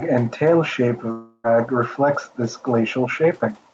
and tail shape of crag reflects this glacial shaping.